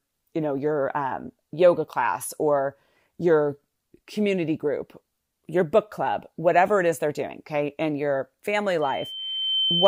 you know your um, yoga class or your community group, your book club, whatever it is they're doing, okay, and your family life? What